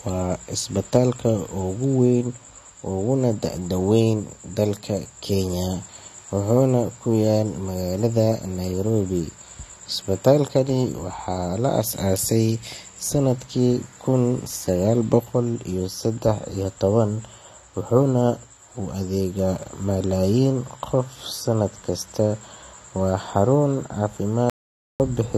waa isbitaalka ugu weyn uguna da'da weyn dalka Kenya, wuxuuna ku yaalaa magaalada Nairobi. Isbitaalkan waxaa la aasaasay sannadkii 1913, wuxuuna u adeegsadaa malaayiin qof sanad walba. Waa xarun caafimaad oo